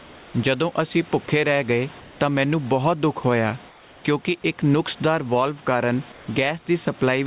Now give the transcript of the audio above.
ਜਦੋਂ ਅਸੀਂ ਭੁੱਖੇ ਰਹਿ ਗਏ ਤਾਂ ਮੈਨੂੰ ਬਹੁਤ ਦੁੱਖ ਹੋਇਆ ਕਿਉਂਕਿ ਇੱਕ ਨੁਕਸਦਾਰ ਵਾਲਵ ਕਾਰਨ ਗੈਸ ਦੀ ਸਪਲਾਈ